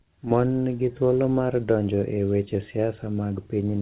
Mon nigi thuolo mar donjo e weche siasa mag pinyni.